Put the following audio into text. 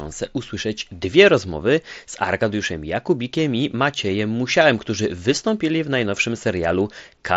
szansę usłyszeć dwie rozmowy z Arkadiuszem Jakubikiem i Maciejem Musiałem, którzy wystąpili w najnowszym serialu